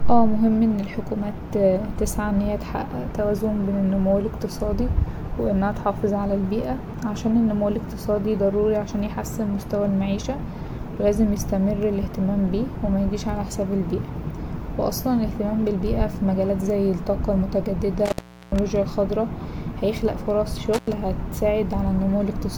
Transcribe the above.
اه مهم إن الحكومات تسعى إنها تحقق توازن بين النمو الاقتصادي وإنها تحافظ على البيئة عشان النمو الاقتصادي ضروري عشان يحسن مستوى المعيشة فا لازم يستمر الإهتمام بيه وميجيش على حساب البيئة و أصلا الإهتمام بالبيئة في مجالات زي الطاقة المتجددة والتكنولوجيا الخضرا هيخلق فرص شغل هتساعد على النمو الاقتصادي.